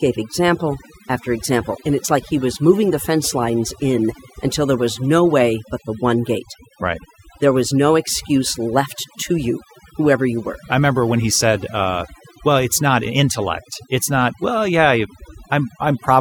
gave example after example. And it's like he was moving the fence lines in until there was no way but the one gate. Right. There was no excuse left to you, whoever you were. I remember when he said, uh, well, it's not intellect. It's not, well, yeah, I'm I'm